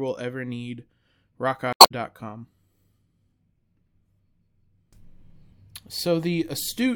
will ever need. RockAuto.com. So, the astute